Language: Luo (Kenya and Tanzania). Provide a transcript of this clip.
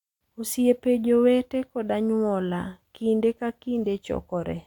Osiepe, jowete, kod anyuola kinde ka kinde chokore